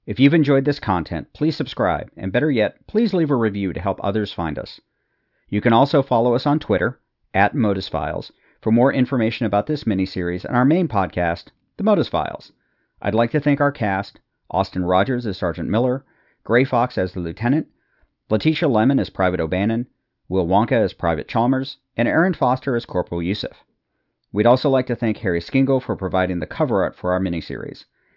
If you've enjoyed this content, please subscribe, and better yet, please leave a review to help others find us. You can also follow us on Twitter, at Modus Files, for more information about this miniseries and our main podcast, The Modus Files. I'd like to thank our cast Austin Rogers as Sergeant Miller, Gray Fox as the Lieutenant, Letitia Lemon as Private O'Bannon, Will Wonka as Private Chalmers, and Aaron Foster as Corporal Yusuf. We'd also like to thank Harry Skingle for providing the cover art for our miniseries,